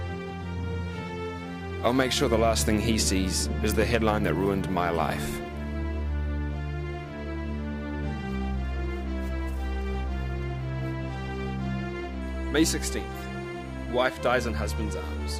I'll make sure the last thing he sees is the headline that ruined my life. May 16th. Wife dies in husband's arms.